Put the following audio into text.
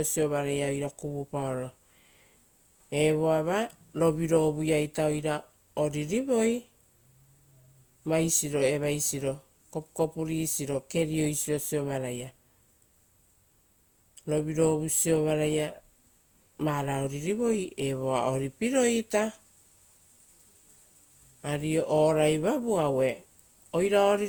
siovaraia oira kuvupaoro. Evoava rovirovuiaita vara oririvoi, vaisiro evaisiro kopukopuri isiro, kerioisiro siovaraia. Rovirovu siovaraia vara oriririvoi, evoaa